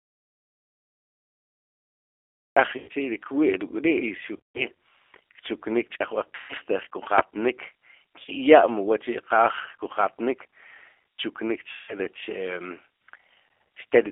kch'aj k'chi'ri kwi'ruk'ri'xukee kchuknik ch'ajb'al qiij taq kuj atnik, chi'ya'mu wa'chi' qaaj kuj atnik kchuknik rech e xtel ri